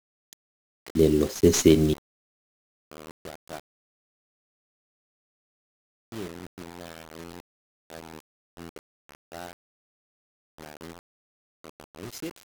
loloseseni otuata nayieuni si nai oltungani otii teshumata larin tomon oisiet